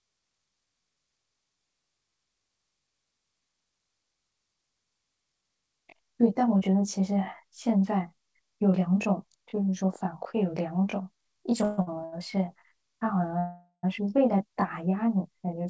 对，但我觉得其实现在有两种，就是说反馈有两种，一种呢是他好像是为了打压你，还是